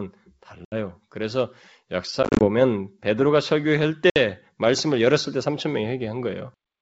달라요. 그래서 역사를 보면 베드로가 설교할 때 말씀을 열었을 때 3천 명이 회개한 거예요.